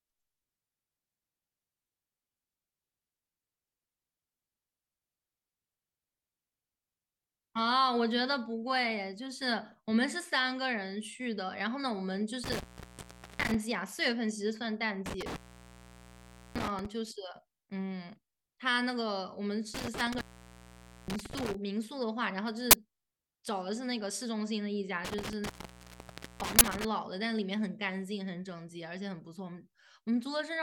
啊，我觉得不贵耶，就是我们是三个人去的，然后呢，我们就季啊，四月份其实算淡就是嗯，他那个我们是民宿的话，然后就是找的是那个市中心的一家，老的，但里面很干净、很整洁，而且很不错。我们我们租的是那